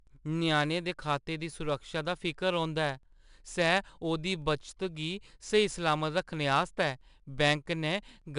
ञ्याणे दे खाते दी सुरक्षा दा फिकर रौंह्‌दा ऐ सै ओह्दी बचता गी स्हेई-सलामत रक्खने आस्तै बैंक नै